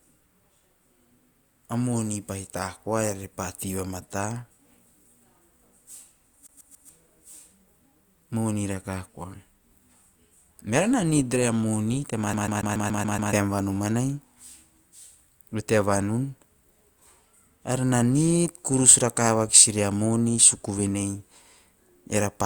A nom pahita koa eara re pa tei vamata. Eara na nid re a moni teama taem vai nomanai, goe tea vanun, eara na nid kurus rakaha vakis rea moni suku venei eara